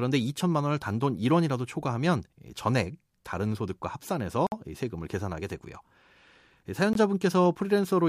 그런데 2천만 원을 단돈 1원이라도 초과하면 전액 다른 소득과 합산해서 세금을 계산하게 되고요. 사연자분께서 프리랜서로